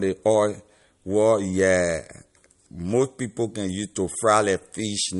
ley oil wor yeah most people can use to fried leh fish